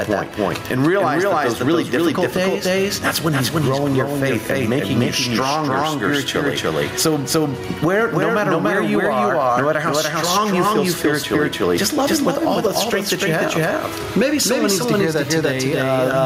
at that point. And realize that those really difficult days, that's when He's growing your faith and making you stronger spiritually. So, where, no matter where you are, no matter how strong you feel spiritually, just love Him with all the strength that you have. Maybe someone needs to hear that today uh,